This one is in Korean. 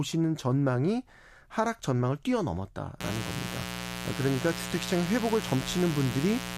보시는 전망이 하락 전망을 뛰어넘었다라는 겁니다. 어, 그러니까 주택시장의 회복을 점치는 분들이